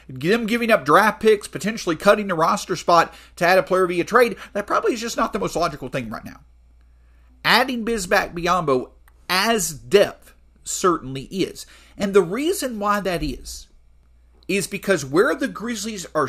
them giving up draft picks, potentially cutting a roster spot to add a player via trade, that probably is just not the most logical thing right now. Adding Bismack Biyombo as depth certainly is. And the reason why that is, is because where the Grizzlies are